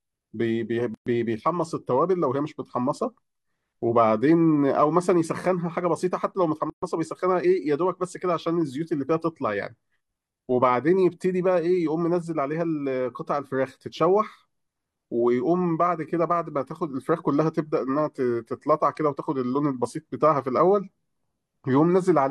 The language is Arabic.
بي بي بي بيحمص التوابل لو هي مش متحمصه وبعدين او مثلا يسخنها حاجه بسيطه حتى لو متحمصه بيسخنها ايه يا دوبك بس كده عشان الزيوت اللي فيها تطلع يعني وبعدين يبتدي بقى ايه يقوم منزل عليها ال- قطع الفراخ تتشوح ويقوم بعد كده بعد ما تاخد الفراخ كلها تبدأ انها ت- تتلطع كده وتاخد اللون البسيط بتاعها في الاول يقوم نزل عليها